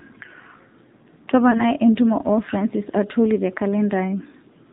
toponai entumo o francis atwoli te kalenda ai